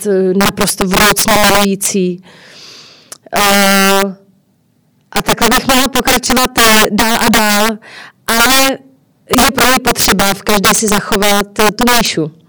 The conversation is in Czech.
eh, naprosto vroucně milující. Uh, Eh, a takhle bych mohla pokračovat eh, dál a dál, ale je pro mě potřeba v každé si zachovat eh, tu míšu.